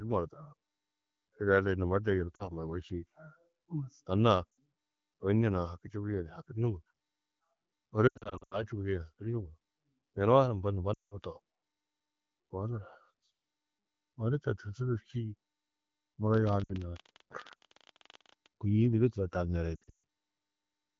nubo de yunu tamo yugó čîidi anna-ã ôune nê nuã haki čubîe haki nûŋurú ôroze-ã nua čubudîe haki nûŋurú, yunu a mbo nubo tohum, to koo nuru hadar. Odu to tûrtu du čî muro yuhadi nani kôiĩ gudi turo tar neri či